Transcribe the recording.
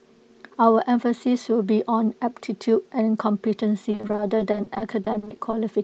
our emphasis will be on aptitude and competency rather than academic